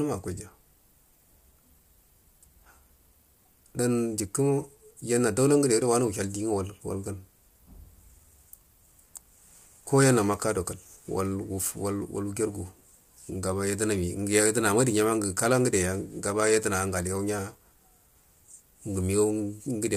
dauna akulya danjikama yama daula ngudedo wamu wushal di nga walu ko yana makka do wal ko gana makka do kal wal-wal wugergu ngaba yadənami nga gadənamari nya ngu kala ngude ya ngaba yadəna mangu oligau nya ngu migau ngude